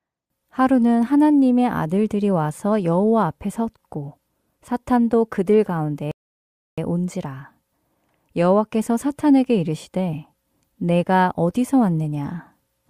하루는 하나님의 아들들이 와서 여호와 앞에 섰고 사탄도 그들 가운데 온지라 여호와께서 사탄에게 이르시되 내가 어디서 왔느냐